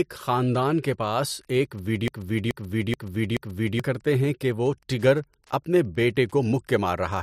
خاندان کے پاس ایک ویڈیو کرتے ہیں کہ وہ 'ٹِگر' اپنے بیٹے کو مکے مار رہا